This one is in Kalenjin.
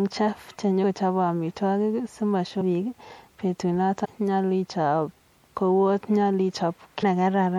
chef chenyo ko chobei amitwogik simashororso biik, betunoton nyolu ichop kowot nyol ichop kiit ne karan,